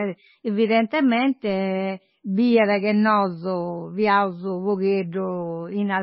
ca evidentemente biiat che nosu fiaus u' pogheddu